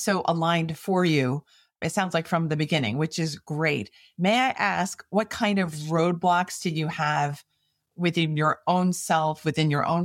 so aligned for you it sounds like from the beginning, which is great. May I ask what kind of roadblocks did you have within your own self, within your own